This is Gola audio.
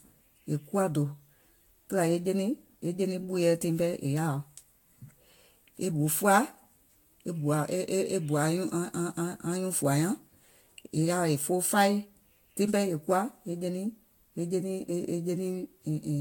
è kuwa dò, kìlà e je niŋ e je niŋ ɓuuyèɛ tiŋ pɛɛ è yaào. E bù fuaà, e bù aŋ aŋ aŋ anyuùŋ fùà nyaŋ è yaà è foo fai, tiŋ pɛɛ è kuwa e je niŋ e je niŋ e je niŋ, ɛ̀ŋ ɛ̀ŋ